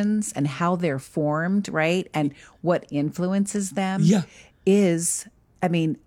and how they're formed, right? And what influences them, yeah. is I mean,